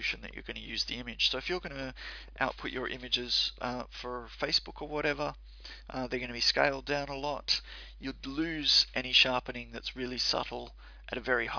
that you're going to use the image. So if you're going to output your images uh, for Facebook or whatever, uh, they're going to be scaled down a lot. You'd lose any sharpening that's really subtle at a very